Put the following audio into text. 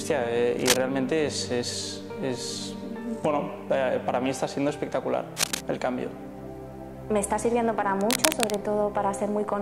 eh, y realmente es, es bueno, para mí está siendo espectacular el cambio me está sirviendo para mucho, sobre todo para ser muy